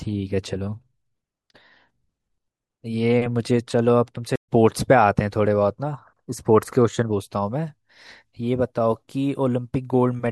ठीक है चलो ये मुझे चलो अब तुमसे स्पोर्ट्स पे आते हैं थोड़े बहुत ना स्पोर्ट्स के क्वेश्चन पूछता हूँ मैं ये बताओ कि ओलंपिक गोल्ड मेडल